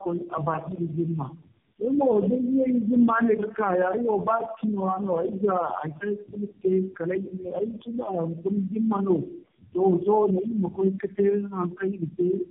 koy a basi nda Jumaa. Toh ay mo da ay di Jumaa no ga ka ya, ay wo ba cino ra no ay ga ay si haikulu te kala ay gane, suba hiŋkuna Jumaa no nan i ma koy kate haŋkaŋ ir ga te